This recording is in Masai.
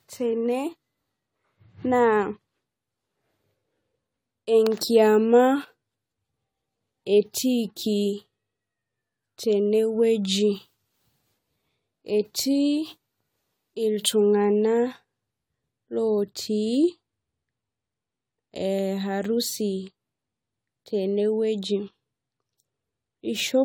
tene, naa enkiama etiiki tenewueji. Etii iltung'anak lotii harusi tenewueji.